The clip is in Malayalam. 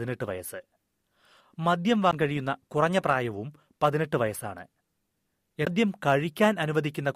പതിനെട്ട് വയസ്സ് മദ്യം വാങ്ങാൻ കഴിയുന്ന കുറഞ്ഞ പ്രായവും പതിനെട്ട് വയസ്സാണ് മദ്യം കഴിക്കാൻ അനുവദിക്കുന്ന